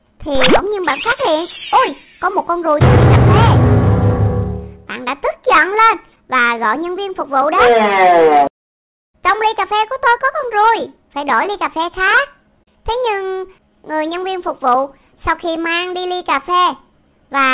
Thì bỗng nhiên bạn phát hiện Ôi có một con ruồi trong ly cà phê Bạn đã tức giận lên Và gọi nhân viên phục vụ đó trong ly cà phê của tôi có con ruồi, phải đổi ly cà phê khác. Thế nhưng người nhân viên phục vụ sau khi mang đi ly cà phê